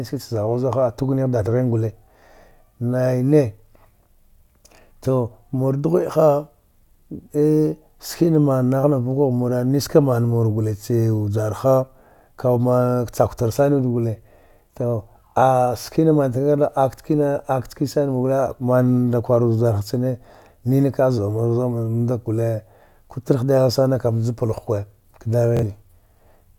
zida ha a tugniha dghine gwal. Naya ne to mura cha sughwede ha a sikina mna naghana vkuku mura, ne sikna mana mura ci vjaraha ka ma cha-chatura sini mura gwal, a sikin mna tari aka nickene mna ta aka nickena nickena, mna da kwara vjaraha cikina ni na zidura zida gwal ka tra dahila ka pla na hukwe ka daghila ta